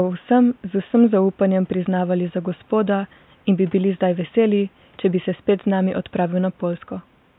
v vsem z vsem zaupanjem priznavali za gospoda in bi bili zdaj veseli, če bi se spet z nami odpravil na Poljsko.